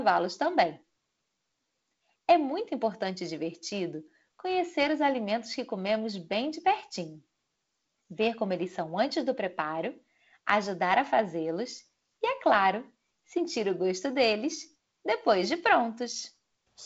prová-los também. É muito importante e divertido conhecer os alimentos que comemos bem de pertinho, ver como eles são antes do preparo, ajudar a fazê-los e, é claro, sentir o gosto deles depois de prontos.